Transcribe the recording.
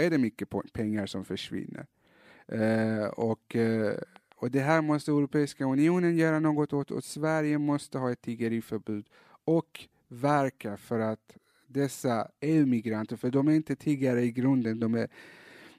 är det mycket pengar som försvinner. Eh, och, eh, och det här måste Europeiska unionen göra något åt och Sverige måste ha ett tiggeriförbud och verka för att dessa EU-migranter, för de är inte tiggare i grunden, de är,